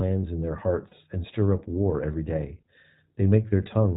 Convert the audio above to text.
plans in their hearts and stir up war every day. They make their tongues